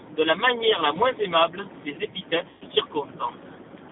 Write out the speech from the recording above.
de la manière la moins aimable, ces épithètes circonstance.